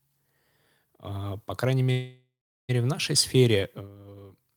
А, по крайней мере, в нашей сфере, э,